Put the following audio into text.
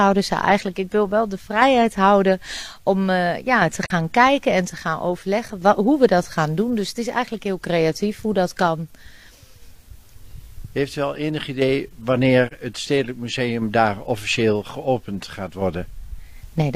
zei eigenlijk: Ik wil wel de vrijheid houden om ja, te gaan kijken en te gaan overleggen hoe we dat gaan doen. Dus het is eigenlijk heel creatief hoe dat kan. Heeft u wel enig idee wanneer het Stedelijk Museum daar officieel geopend gaat worden? Nee,